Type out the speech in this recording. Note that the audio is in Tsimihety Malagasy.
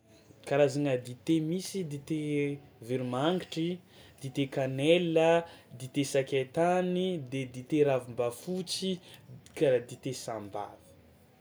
Karazagna dite misy: dite veromangitry, dite kanelina, dite sakay tany de dite ravimbafotsy karaha dite sahambavy.